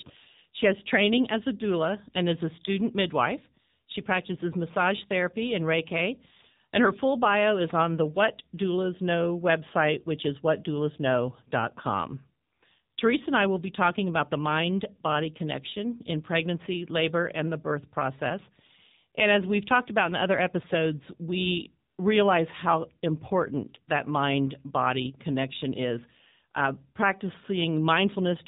She has training as a doula and is a student midwife. She practices massage therapy and Reiki, and her full bio is on the What Doulas Know website, which is whatdoulasknow.com. Teresa and I will be talking about the mind body connection in pregnancy, labor, and the birth process. And as we've talked about in other episodes, we realize how important that mind body connection is. Uh, practicing mindfulness